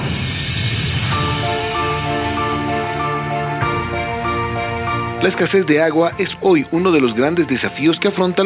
La escasez de agua es hoy uno de los grandes desafíos que afronta